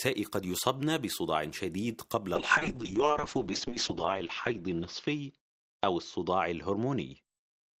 النساء قد يصبن بصداع شديد قبل الحيض يعرف باسم صداع الحيض النصفي او الصداع الهرموني